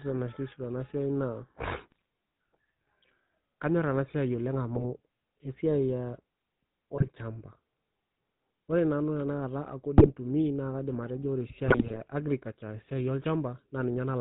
naitiship tena siai naa, kanyorr ena siai oleng' amu esiai olchamba, ore nanu tanakata according to me naa kaidim aretejo ore esiai e agriculture esiai olchamba naa ninye